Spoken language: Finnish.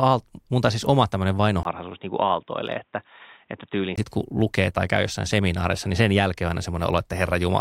aalt, mun siis oma tämmöinen vainoharhaisuus niin kuin aaltoilee, että, että tyyliin sitten kun lukee tai käy jossain seminaarissa, niin sen jälkeen aina semmoinen olo, että Herra Jumala,